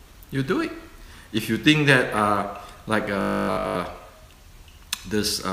you do it. If you think that uh, like uh, uh, uh this